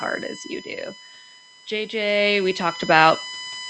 hard as you do. JJ, we talked about